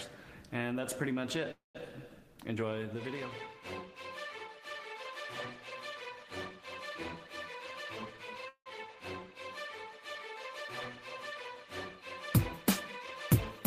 And that's pretty much it. Enjoy the video.